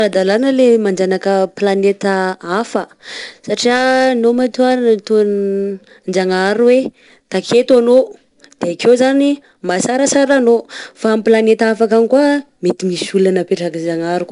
ara-dalana le manjanaka planeta hafa satria anao matoa nataon-janahary hoe takeo anao de akeo zany mahasarasara anao fa amy planeta hafa ankagny koa misy olona napetrak'i Zanahary